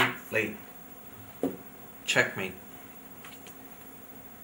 late. Checkmate.